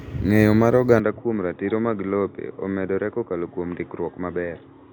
Ng’eyo mar oganda kuom ratiro mag lope omedore kokalo kuom ndikruok maber.